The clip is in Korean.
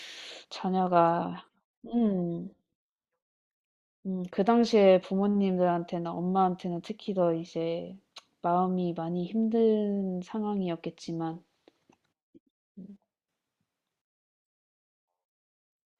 자녀가, 음, 음, 그 당시에 부모님들한테나 엄마한테는 특히 더 이제 마음이 많이 힘든 상황이었겠지만,